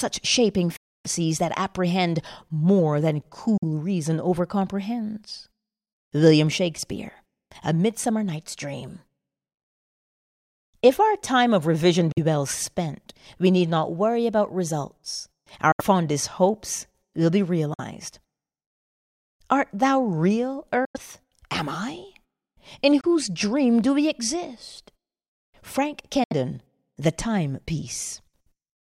such shaping fantasies that apprehend more than cool reason over comprehends. William Shakespeare, A Midsummer Night's Dream. If our time of revision be well spent, we need not worry about results. Our fondest hopes will be realized. Art thou real, earth? Am I? In whose dream do we exist? Frank Kendon, The Time Piece.